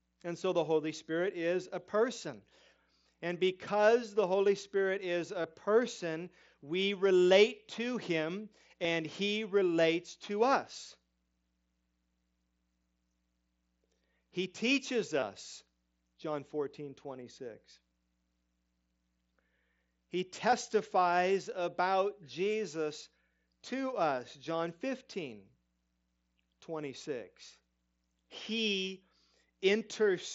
And so the Holy Spirit is a person. And because the Holy Spirit is a person, we relate to him and he relates to us. He teaches us, John 14, 26. He testifies about Jesus to us, John 15, 26. He